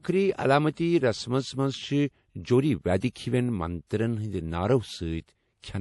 ٲخٕری علامتی رسٕمَس منٛز چھِ جوٗرۍ ویدک ہِوَن منترَن ہٕنٛدِ نعرَو سۭتۍ کھٮ۪نٕچ